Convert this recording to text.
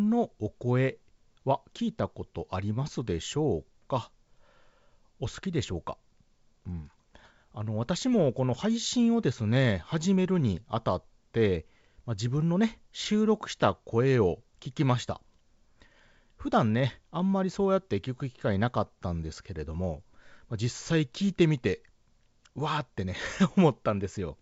のお声は聞いたことありますでしょうかお好きでしょうかうん。あの、私もこの配信をですね、始めるにあたって、まあ、自分のね、収録した声を聞きました。普段ね、あんまりそうやって聞く機会なかったんですけれども、まあ、実際聞いてみて、わーってね 思ったんですよ。